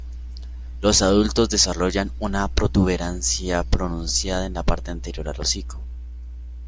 Los adultos desarrollan una protuberancia pronunciada en la parte anterior al hocico.